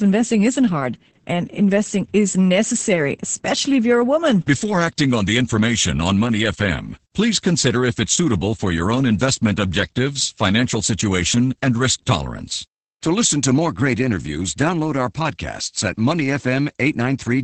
investing isn't hard and investing is necessary, especially if you're a woman. Before acting on the information on Money FM, please consider if it's suitable for your own investment objectives, financial situation, and risk tolerance. To listen to more great interviews, download our podcasts at moneyfm893.sg